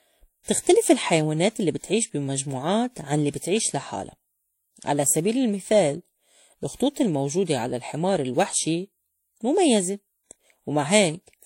بتختلف الحيوانات الّي بتعيش بي مجموعات عن الّي بتعيش لحالا، على سبيل المثال لخطوط الموجودة على الحمار الوحشي مميّزة ومع هيك